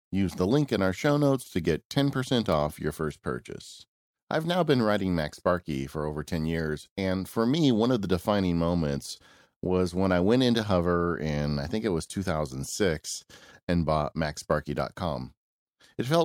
Use the link in our show notes to get 10% off your first purchase. I've now been writing MacSparky for over 10 years, and for me, one of the defining moments was when I went into Hover in, I think it was 2006, and bought macsparky.com it felt